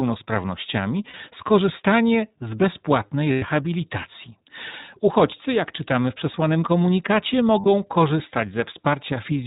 niepełnosprawnościami skorzystanie z bezpłatnej rehabilitacji. Uchodźcy, jak czytamy w przesłanym komunikacie, mogą korzystać ze wsparcia